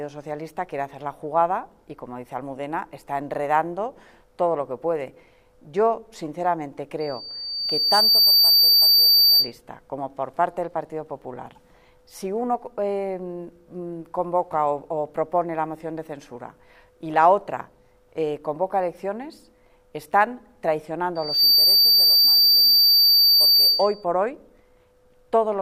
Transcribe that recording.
Socialista quiere hacer la jugada y como dice Almudena, está enredando todo lo que puede. Yo sinceramente creo que tanto por parte del Partido Socialista como por parte del Partido Popular, si uno eh, mm, convoca o, propone la moción de censura y la otra eh, convoca elecciones, están traicionando los intereses de los madrileños, porque hoy por hoy todos